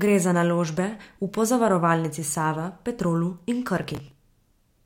Gre za naložbe v Pozavarovalnici Sava, Petrolu in Krki.